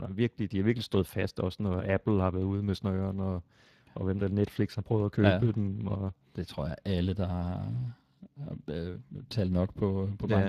er virkelig, de har virkelig stået fast også, når Apple har været ude med snøren, og, og hvem der Netflix har prøvet at købe ja. den. Og... Det tror jeg alle, der har, har øh, talt nok på, på